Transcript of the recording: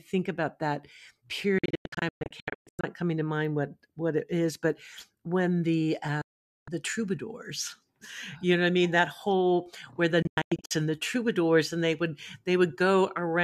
think about that period in time, and I can't. It's not coming to mind what what it is, but when the um, the troubadours you know what i mean that whole where the knights and the troubadours and they would they would go